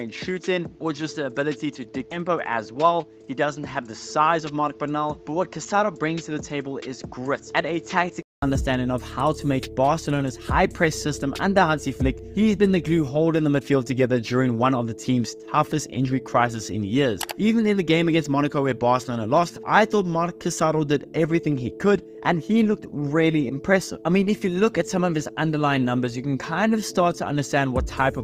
range shooting, or just the ability to dictate tempo as well. He doesn't have the size of Marc Bernal, but what Casado brings to the table is grit and a tactical understanding of how to make Barcelona's high press system under Hansi Flick. He's been the glue holding the midfield together during one of the team's toughest injury crisis in years. Even in the game against Monaco where Barcelona lost, I thought Marc Casado did everything he could and he looked really impressive. I mean, if you look at some of his underlying numbers, you can kind of start to understand what type of